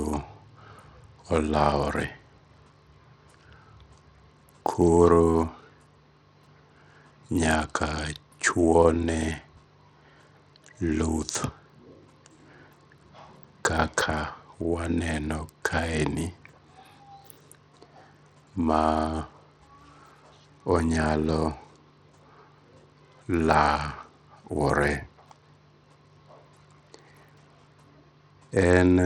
olawore, koro nyaka chwone luth kaka waneno kaendi ma onyalo lawore, en